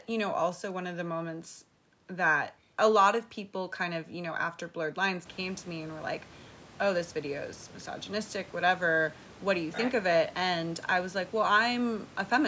you know, also one of the moments that a lot of people kind of, you know, after Blurred Lines came to me and were like, oh, this video is misogynistic, whatever. What do you think right. of it? And I was like, well, I'm a